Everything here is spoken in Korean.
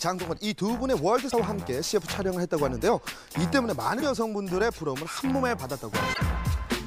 장동건 이 두 분의 월드스타와 함께 CF 촬영을 했다고 하는데요. 이 때문에 많은 여성분들의 부러움을 한 몸에 받았다고 하죠.